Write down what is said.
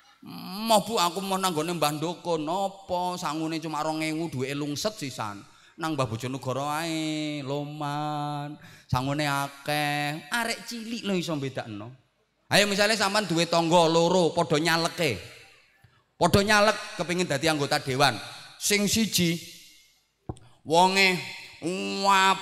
Mau Bu aku mau nang nggone Mbah dokon, nopo sangune cuma rongengu dua elungset sisan. Nang Mbah Bojonegoro ae, loman. Sangune akeh, arek cilik lho iso bedakno. Ayo misalnya sampean duwe tangga loro padha nyaleke. Padha nyalek kepengin dadi anggota dewan. Sing siji wonge apik